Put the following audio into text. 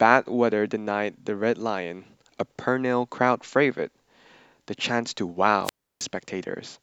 bad weather denied the red lion a perennial crowd favourite the chance to wow spectators